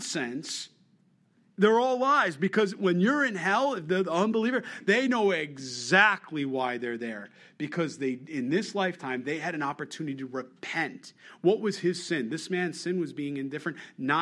nonsense they're all lies because when you're in hell, the, the unbeliever, they know exactly why they're there because they in this lifetime they had an opportunity to repent. What was his sin? This man's sin was being indifferent, not